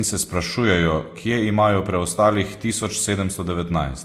se sprašujejo, kje imajo preostalih tisoč sedemsto devetnajst.